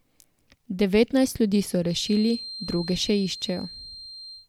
Devetnajst ljudi so rešili, druge še iščejo.